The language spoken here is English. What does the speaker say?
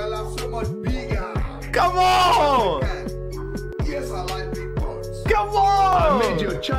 Well, I'm so much bigger. Come on. Yes, I like big butts. Come on. I made your